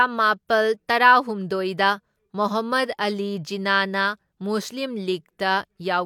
ꯇꯔꯥꯃꯥꯄꯜ ꯇꯔꯥꯍꯨꯝꯗꯣꯢꯗ ꯃꯣꯍꯝꯃꯗ ꯑꯂꯤ ꯖꯤꯟꯅꯥꯅ ꯃꯨꯁꯂꯤꯝ ꯂꯤꯛꯒꯇ